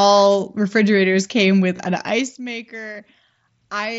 all refrigerators came with an ice maker. I